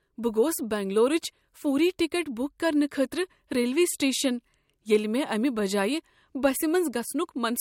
بہٕ گوس بنگلورٕچ فوری ٹکٹ بک کرنہٕ خٲطرٕ ریلوے سٹیشن ییٚلہ مےٚ امہ بجایہ بسہِ منٛز گژھنک